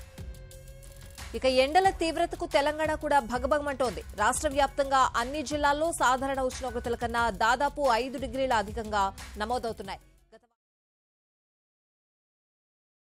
ఇక ఎండల తీవ్రతకు తెలంగాణ కూడా భగభగమంటోంది రాష్ట్ర వ్యాప్తంగా అన్ని జిల్లాల్లో సాధారణ ఉష్ణోగ్రతల కన్నా దాదాపు ఐదు డిగ్రీల అధికంగా నమోదవుతున్నాయి గత వారం రోజులుగా నలభై డిగ్రీలను దాటి ఎండలు